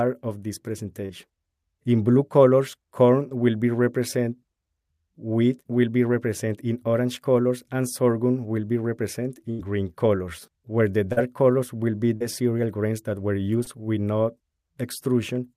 part of this presentation. In blue colors, corn will be represented, wheat will be represented in orange colors, and sorghum will be represented in green colors, where the dark colors will be the cereal grains that were used with no extrusion,